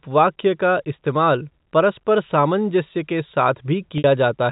उपवाक्य का इस्तेमाल परस्पर सामजस्य के साथ भी किया जाता